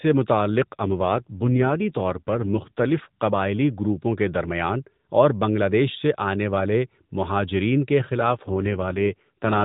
سے متعلق اموات بنیادی طور پر مختلف قبائلی گروپوں کے درمیان اور بنگلہ دیش سے آنے والے مہاجرین کے خلاف ہونے والے